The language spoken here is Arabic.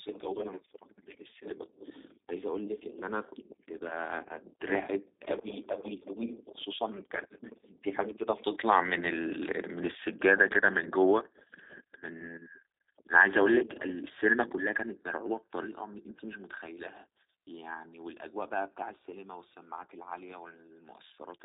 الاول انا اتفرجت عليه في السينما عايز اقول لك ان انا كنت بترعب قوي قوي قوي وخصوصا كان في حاجه كده بتطلع من ال... من السجاده كده من جوه من انا عايز اقول لك السينما كلها كانت مرعوبه بطريقه م- انت مش متخيلها يعني والاجواء بقى بتاع السينما والسماعات العاليه والمؤثرات